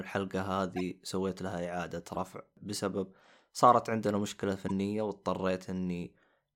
الحلقه هذه سويت لها اعاده رفع بسبب صارت عندنا مشكله فنيه واضطريت اني